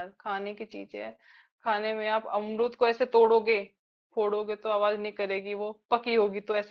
खाने की चीज है खाने में आप अमरूद को ऐसे तोड़ोगे फोड़ोगे तो आवाज नहीं करेगी वो पकी होगी तो ऐसे